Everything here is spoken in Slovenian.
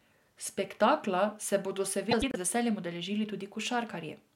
Spektakla se bodo seveda z veseljem udeležili tudi košarkarji.